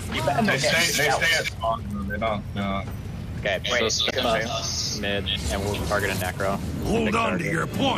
They, stay, they stay at spawn. They don't. No. Okay, Wait, so stealth mid, and we'll target a necro. Hold on to your points.